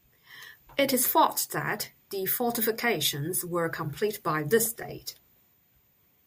It is thought that the fortifications were complete by this date.